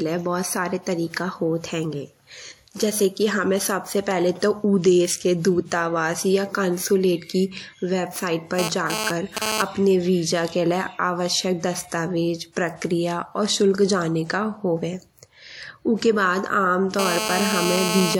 लाए बहुत सारे तरीका होत हेन्गे। जैसे की हमें सबसे पहिले तो उउ देश के दूतावास या कॉन्सोलेट की वेबसाइट पर जा कर अपने वीज़ा के लाए आवश्यक दस्तावेज़ प्रक्रिया और शुल्क जाने का होवे। उके बाद अमतौर पर हमें वीज़ा